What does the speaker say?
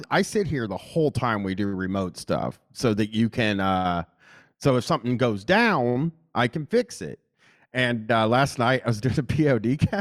I sit here the whole time we do remote stuff, so that you can, uh, so if something goes down, I can fix it." And uh, last night I was doing a POD